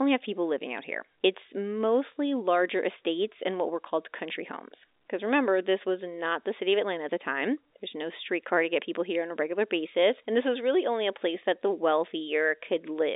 have people living out here. It's mostly larger estates and what were called country homes. Because remember, this was not the city of Atlanta at the time. There's no streetcar to get people here on a regular basis. And this was really only a place that the wealthier could live